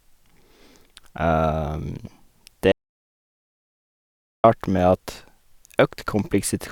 Det forklart med at økt kompliksit